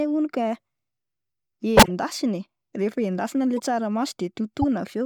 hono ka endasina eh, rehefa endasina le tsaramaso de totoina avy eo,